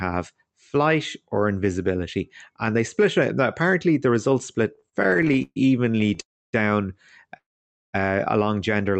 have? flight or invisibility. And they split it. Apparently, the results split fairly evenly down uh, along gender